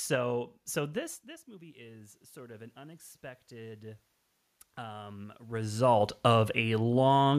So so this this movie is sort of an unexpected um, result of a long